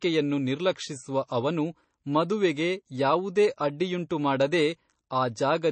ನಿರ್ಲಕ್ಷಿಸುವ ಅವನು ಮದುವೆಗೆ ಯಾವುದೇ ಅಡ್ಡಿಯುಂಟುಮಾಡದೇ ಆ ಜಾಗದಿಂದ